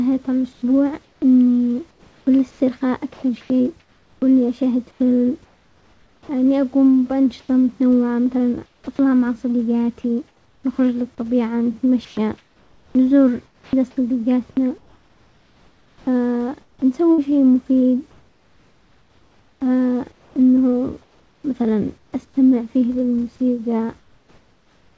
نهاية الاسبوع اني بالاسترخاء اكثر شيء، واني اشاهد فيلم، اني اقوم بانشطة متنوعة مثلا اطلع مع صديقاتي نخرج للطبيعة نتمشى، نزور احدى الصديقاتنا، نسوي شي مفيد انه مثلا استمع فيه للموسيقى